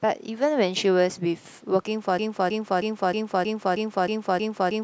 but even when she was with working for